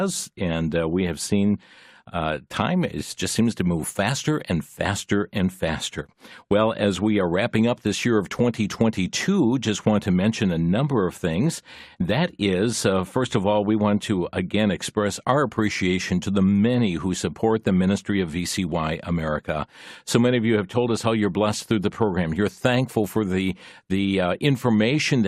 And uh, we have seen uh, time is, just seems to move faster and faster and faster. Well, as we are wrapping up this year of 2022, just want to mention a number of things. That is, uh, first of all, we want to again express our appreciation to the many who support the ministry of VCY America. So many of you have told us how you're blessed through the program. You're thankful for the the uh, information